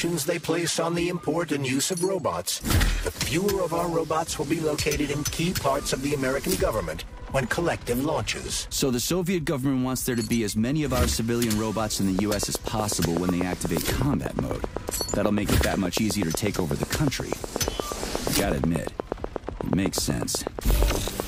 they place on the import and use of robots, the fewer of our robots will be located in key parts of the American government when collective launches. So the Soviet government wants there to be as many of our civilian robots in the U.S. as possible when they activate combat mode. That'll make it that much easier to take over the country. I gotta admit, it makes sense.